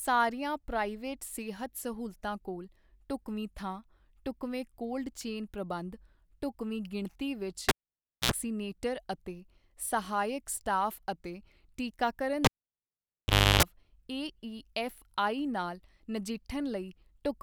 ਸਾਰੀਆਂ ਪ੍ਰਾਈਵੇਟ ਸਿਹਤ ਸਹੂਲਤਾਂ ਕੋਲ ਢੁਕਵੀਂ ਥਾਂ, ਢੁਕਵੇਂ ਕੋਲਡ ਚੇਨ ਪ੍ਰਬੰਧ, ਢੁਕਵੀਂ ਗਿਣਤੀ ਵਿਚ ਵੈਕਸੀਨੇਟਰ ਅਤੇ ਸਹਾਇਕ ਸਟਾਫ ਅਤੇ ਟੀਕਾਕਰਨ ਏਈਐਫਆਈ ਨਾਲ ਨਜਿੱਠਣ ਲਈ ਢੁਕਵੇਂ